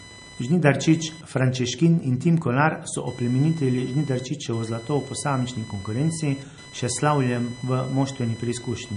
Žnidarčič, Frančeškin in Tim Kolar so oplemenitili Žnidarčičevo zlato v posamični konkurenci še s slavjem v moštveni preizkušnji.